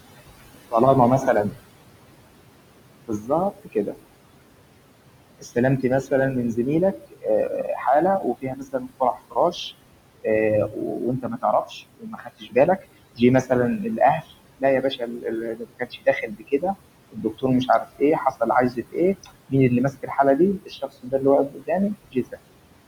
طالما مثلا بالظبط كده استلمت مثلا من زميلك آه، حاله وفيها مثلا قرح فراش آه، و- وانت ما تعرفش وما خدتش بالك جه مثلا الاهل لا يا باشا ال- ال- ده ما كانش داخل بكده الدكتور مش عارف ايه حصل عجز في ايه مين اللي ماسك الحاله دي الشخص ده اللي واقف قدامي جزا